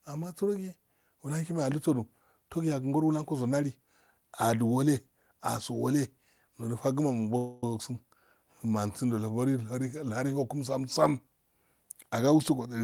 amma sirogo lonsheme alusodu madag lokoso ngoro ndali adi wole asowole ndodo fagma mabogo usin masindo ibogo ihari hokum samsam agawolso